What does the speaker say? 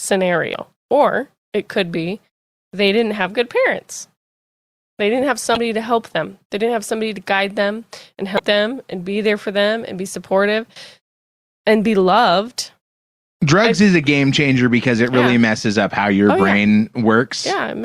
scenario, or it could be they didn't have good parents. They didn't have somebody to help them. They didn't have somebody to guide them and help them and be there for them and be supportive and be loved. Drugs I, is a game changer because it yeah. really messes up how your oh, brain yeah. works. Yeah, it